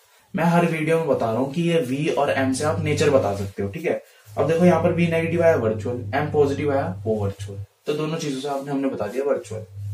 मैं हर वीडियो में बता रहा हूँ कि ये वी और एम से आप नेचर बता सकते हो ठीक है अब देखो यहाँ पर वी नेगेटिव आया वर्चुअल एम पॉजिटिव आया वो वर्चुअल तो दोनों चीजों से आपने हमने बता दिया वर्चुअल